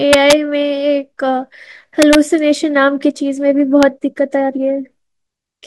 AI में एक hallucination नाम की चीज में भी बहुत दिक्कत आ रही है